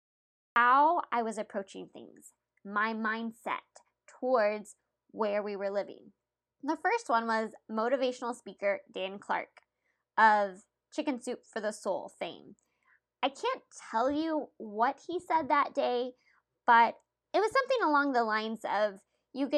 how I was approaching things, my mindset towards where we were living. The first one was motivational speaker Dan Clark of Chicken Soup for the Soul fame. I can't tell you what he said that day, but it was something along the lines of you